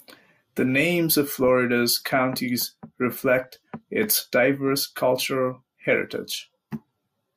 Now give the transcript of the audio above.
The names of Florida's counties reflect its diverse cultural heritage.